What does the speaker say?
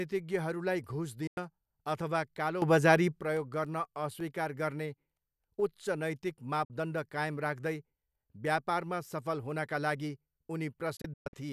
राजनीतिज्ञहरूलाई घुस दिन अथवा कालोबजारी प्रयोग गर्न अस्वीकार गर्ने उच्च नैतिक मापदण्ड कायम राख्दै व्यापारमा सफल हुनका लागि उनी प्रसिद्ध थिए।